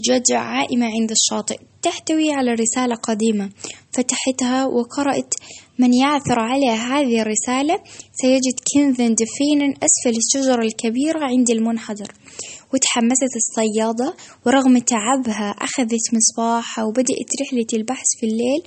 عائمة عند الشاطئ، تحتوي على رسالة قديمة، فتحتها وقرأت من يعثر على هذه الرسالة سيجد كنزا دفينا أسفل الشجرة الكبيرة عند المنحدر، وتحمست الصيادة ورغم تعبها أخدت مصباح وبدأت رحلة البحث في الليل،